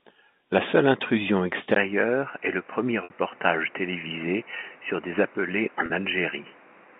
La seule intrusion extérieure est le premier reportage télévisé sur des appelés en Algérie.